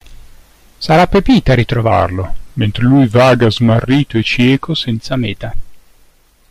Sarà Pepita a ritrovarlo mentre lui vaga smarrito e cieco senza meta.